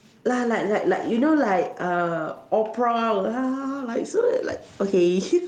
la~ like like like you know like err opera like so like okay